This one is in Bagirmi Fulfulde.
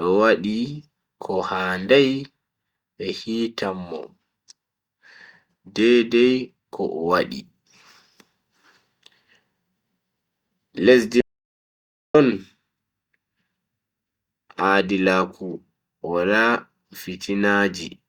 to wadi ko handai be hitan mo dai dai ko o wadi. lesdi don aadilaaku wala fitinaji.